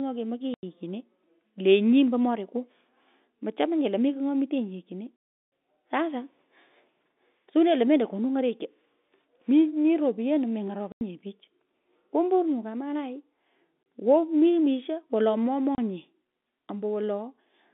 nyo kermekinyi yighchine le nyi ombo moriku. mochomoye lo mi kigh nyo mutenyi yughechine. Sasa suwenenyi lo mendo konu ny’orekyo. mi ropyenu meny’okonye pich. kumbur nyu kamanai. wow mi omisho wolo moomonye ombowolo.